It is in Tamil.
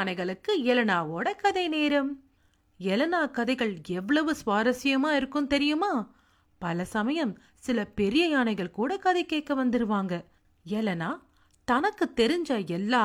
யானைகளுக்கு எலனாவோட கதை நேரம் எலனா கதைகள் எவ்வளவு சுவாரஸ்யமாக இருக்கும் தெரியுமா பல சமயம் சில பெரிய யானைகள் கூட கதை கேட்க வந்துடுவாங்க எலனா தனக்கு தெரிஞ்ச எல்லா